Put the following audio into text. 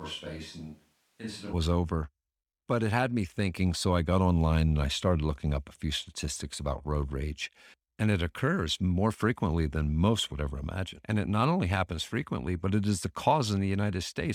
space, and incident was over. But it had me thinking, so I got online and I started looking up a few statistics about road rage. And it occurs more frequently than most would ever imagine. And it not only happens frequently, but it is the cause in the United States